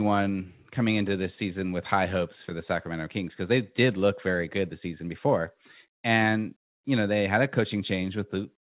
one coming into this season with high hopes for the Sacramento Kings because they did look very good the season before, and you know they had a coaching change with Luke